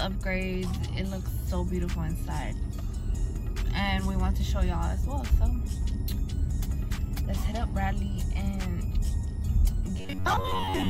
upgrades. It looks so beautiful inside. And we want to show y'all as well. So let's head up Bradley and Get it going.